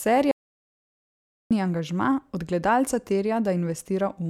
Serija angažma, od gledalca terja, da investira